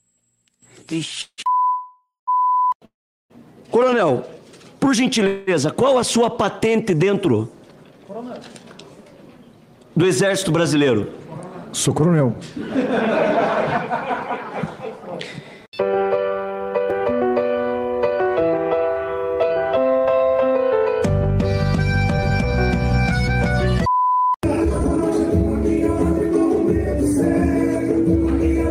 Ixi. Coronel, por gentileza, qual a sua patente dentro coronel. do Exército Brasileiro? Sou coronel.